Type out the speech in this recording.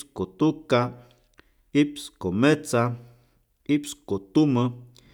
ko tuka i’ps ko metza i’ps ko tumä